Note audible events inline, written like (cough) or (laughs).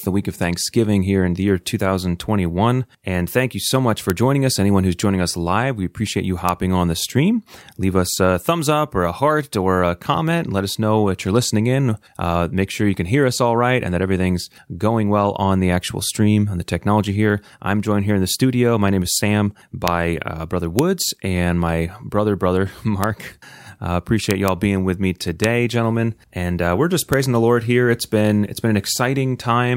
the week of Thanksgiving here in the year 2021. And thank you so much for joining us. Anyone who's joining us live, we appreciate you hopping on the stream. Leave us a thumbs up or a heart or a comment. Let us know that you're listening in. Uh, make sure you can hear us all right and that everything's going well on the actual stream, on the technology here. I'm joined here in the studio. My name is Sam by uh, Brother Woods and my brother, brother (laughs) Mark. Uh, appreciate y'all being with me today, gentlemen. And uh, we're just praising the Lord here. It's been it's been an exciting time